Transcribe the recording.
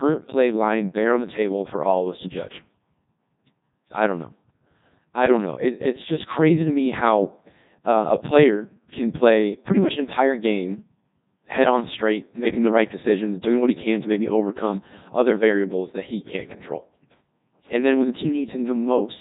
current play lying bare on the table for all of us to judge? I don't know. I don't know. It, it's just crazy to me how uh, a player can play pretty much an entire game head on straight, making the right decisions, doing what he can to maybe overcome other variables that he can't control. And then when the team needs him the most,